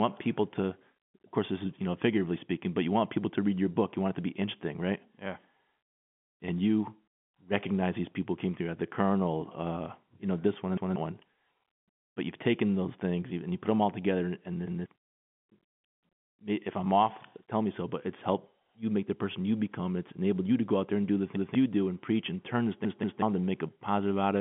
want people to, of course, this is you know figuratively speaking, but you want people to read your book. You want it to be interesting, right? Yeah. And you recognize these people came through at the Colonel, uh, you know this one and that one, but you've taken those things and you put them all together, and it's if I'm off, tell me so. But it's helped you make the person you become. It's enabled you to go out there and do the things you do and preach and turn this thing around and make a positive out of